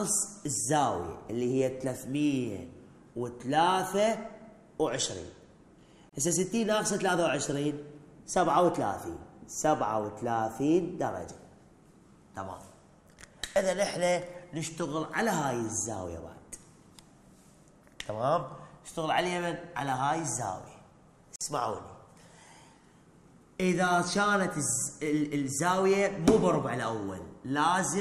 الزاوية اللي هي 323 هسه 60 ناقص 23 37 37 درجة تمام إذا نحن نشتغل على هاي الزاوية بعد تمام نشتغل على اليمن على هاي الزاوية اسمعوني إذا كانت الزاوية مو بربع الأول لازم